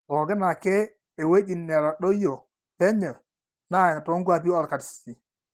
pooki ake ewueji netadoyio penye naa toonkwapi oorkarsisi